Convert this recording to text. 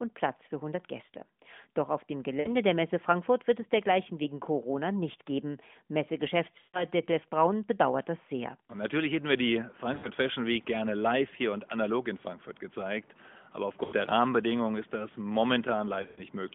und Platz für 100 Gäste. Doch auf dem Gelände der Messe Frankfurt wird es dergleichen wegen Corona nicht geben. Messegeschäftsführer Detlef Braun bedauert das sehr. Und natürlich hätten wir die Frankfurt Fashion Week gerne live hier und analog in Frankfurt gezeigt. Aber aufgrund der Rahmenbedingungen ist das momentan leider nicht